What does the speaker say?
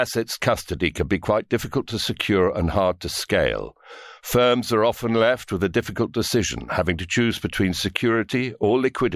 assets custody can be quite difficult to secure and hard to scale. Firms are often left with a difficult decision, having to choose between security or liquidity.